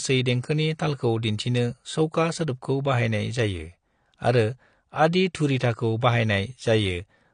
लासै देंखोनि तालखौ दिन्थिनो चौका सोदोबखौ बाहायनाय जायो आरो आदि-धुरिथाखौ बाहायनाय जायो